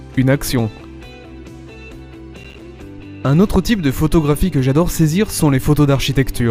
une action. Un autre type de photographie que j'adore saisir sont les photos d'architecture.